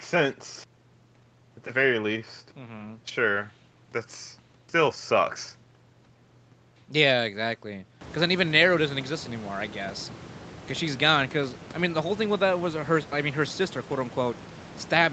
sense at the very least. Mm-hmm. Sure, that's still sucks. Yeah, exactly. Because then even Neiru doesn't exist anymore, I guess, because she's gone. Because I mean, the whole thing with that was her. I mean, her sister, quote unquote, stabbed